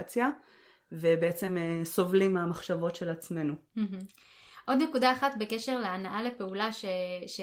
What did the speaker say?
ובעצם אה, סובלים מהמחשבות של עצמנו. Mm-hmm. עוד נקודה אחת בקשר להנאה לפעולה ש,